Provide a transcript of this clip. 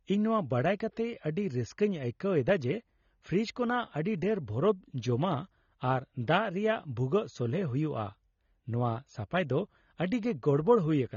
ᱤᱧ ᱱᱚᱣᱟ ᱵᱟᱰᱟᱭ ᱠᱟᱛᱮᱜ ᱟᱹᱰᱤ ᱨᱟᱹᱥᱠᱟᱹᱧ ᱟᱹᱭᱠᱟᱹᱣ ᱮᱫᱟ ᱡᱮ ᱯᱷᱨᱤᱡᱽ ᱠᱷᱚᱱᱟᱜ ᱟᱹᱰᱤ ᱰᱷᱮᱨ ᱵᱚᱨᱚᱯᱷ ᱡᱚᱢᱟᱜ ᱟᱨ ᱫᱟᱜ ᱨᱮᱭᱟᱜ ᱵᱷᱩᱜᱟᱹᱜ ᱥᱚᱞᱦᱮ ᱦᱩᱭᱩᱜᱼᱟ ᱼᱱᱚᱶᱟ ᱥᱟᱯᱟᱭ ᱫᱚ ᱟᱹᱰᱤᱜᱮ ᱜᱚᱲᱵᱚᱲ ᱦᱩᱭ